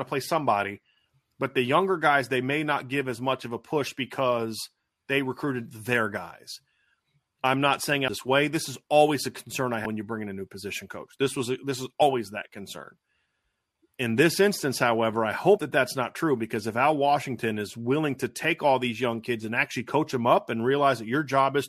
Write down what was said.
to play somebody. But the younger guys, they may not give as much of a push because – they recruited their guys. I'm not saying Al this way. This is always a concern I when you bring in a new position coach. This was a, this is always that concern. In this instance, however, I hope that that's not true because if Al Washington is willing to take all these young kids and actually coach them up and realize that your job is